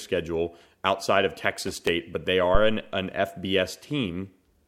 schedule outside of Texas State, but they are an, an FBS team.